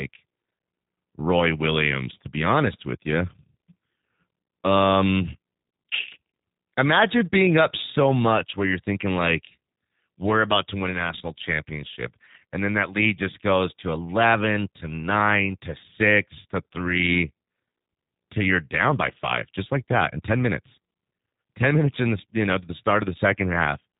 like Roy Williams, to be honest with you. Um imagine being up so much where you're thinking like we're about to win a national championship and then that lead just goes to 11 to 9 to 6 to 3 till you're down by 5 just like that in 10 minutes 10 minutes in this you know to the start of the second half